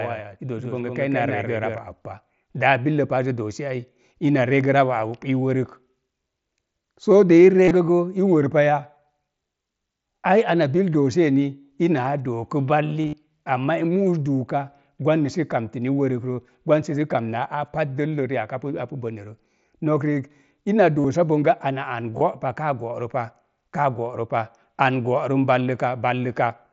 hauwa doosi bonge, kaina regə raba abpa, daa billə paazə doosi ai, ina regə rauwa au i wərək. Soo de i regə gə i wər paya, ai ana bil doosi eni, inaa doo kə valli, amaa i mu'us duuka, gwanni sə kamtini wərəkrə, gwansi si kamnaa aapat dəllə ri'ak apu apu. Nok riik ina dosa bonge ana an go'pa, kaa go'rə pa, kaa go'rə pa, an go'rəm.